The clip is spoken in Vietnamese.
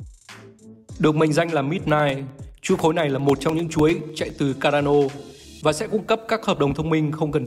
Được mệnh danh là Midnight, chuỗi khối này là một trong những chuỗi chạy từ Cardano và sẽ cung cấp các hợp đồng thông minh không cần